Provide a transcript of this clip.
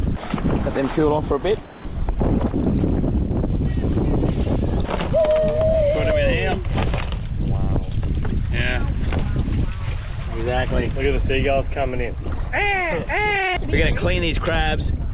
Let them cool off for a bit. Put them in here. Wow. Yeah. Exactly. Look at the seagulls coming in. Ah, ah. We're going to clean these crabs